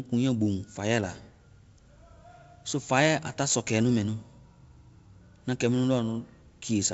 kuŋɛ buŋ faiyɛ la. So faiyɛ, aa ta sɔkɛ nu mɛ nu. Ŋna kɛmu lɔ kii